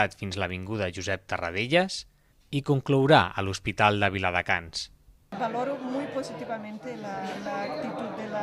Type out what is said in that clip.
fins l'Avinguda Josep Tarradellas i conclourà a l'Hospital de Viladecans. Valoro muy positivamente la, actitud